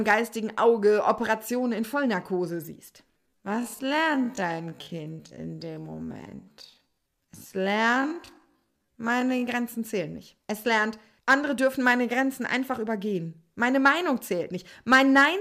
geistigen Auge Operationen in Vollnarkose siehst. Was lernt dein Kind in dem Moment? Es lernt, meine Grenzen zählen nicht. Es lernt, andere dürfen meine Grenzen einfach übergehen. Meine Meinung zählt nicht. Mein Nein